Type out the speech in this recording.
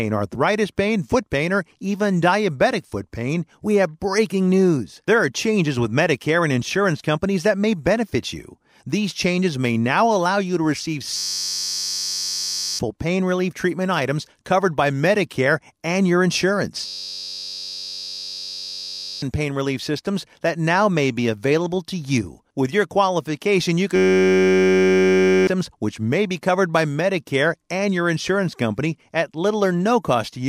arthritis pain, foot pain, or even diabetic foot pain, we have breaking news. There are changes with Medicare and insurance companies that may benefit you. These changes may now allow you to receive safe pain relief treatment items covered by Medicare and your insurance. pain relief systems that now may be available to you. With your qualification, you could systems, which may be covered by Medicare and your insurance company, at little or no cost to